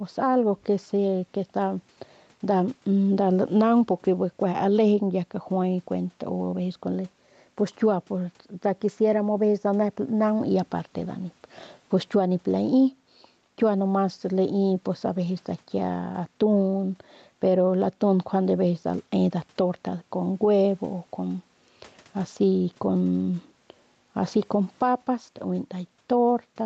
algo asi que nda nda lanaung porque bi kueje lejeng ya kajuay kuent o aveces kul le pues kiua nda quisiera nda aveces nda nep lanaung y aparte nda nip pues kiua nip lai kiua nomas lai pus ki aveces nda ki atun pero el atun njuande aveces nda lae nda torta con huevo o asi con asi con papas tauin nda ki torta